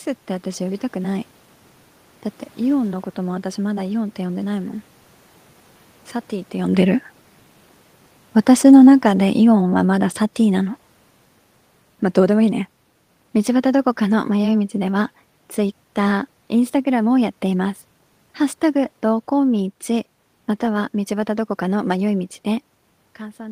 って私呼びたくない。だってイオンのことも私まだイオンって呼んでないもん。サティって呼んでる。私の中でイオンはまだサティなの。まあ、どうでもいいね。道端どこかの迷い道では、ツイッター、インスタグラムをやっています。ハッシュタグ、同行道、または道端どこかの迷い道で、感想